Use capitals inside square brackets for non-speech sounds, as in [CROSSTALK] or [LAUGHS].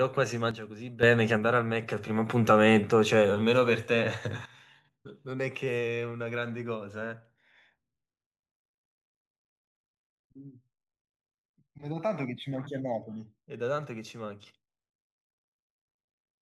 qua si mangia così bene che andare al Mac al primo appuntamento, cioè almeno per te [LAUGHS] non è che è una grande cosa, eh. Mm. Ma È da tanto che ci manchi a Napoli. È da tanto che ci manchi.